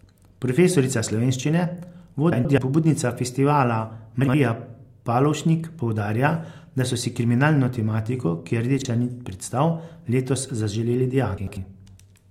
Profesorica slovenščine, vodja in pobudnica festivala Marija Palovšnik poudarja, da so si kriminalno tematiko, ki je rdeča nit predstav, letos zaželeli dijaki.